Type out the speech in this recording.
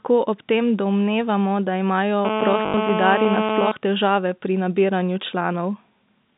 lahko ob tem domnevamo, da imajo prostozidarji nasploh težave pri nabiranju članov?